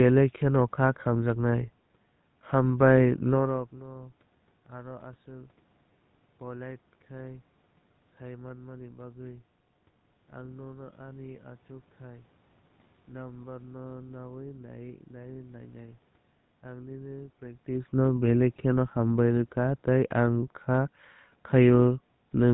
belai kheno khá khamjaknai. Hambai norok no ano aswk polite khe saimanmani bagwi. Ang nono ani achuk thai number no nawui nai nainai. Ang nini practice no belai khe hambai rwkha tei ang kha khlaio nwng